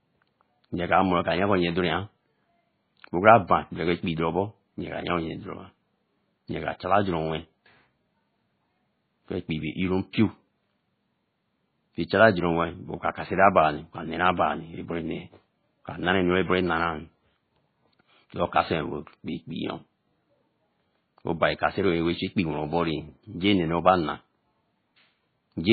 aja ka mo áo ra ba do ddori da ave re aye aye elapi dorobo nye one Kaa ka ko ne okaa nye elapi dor da espi dorobo eya ke chale dorrawe el na aye Jelapi be srompio be chata jeronwe sira baani baa nne ra baani bee ka naeriu bee draama do kaseru kppilapi yo Obari Kastery kaseru echu ekpi wo obo ti rije enu bàa nãa nje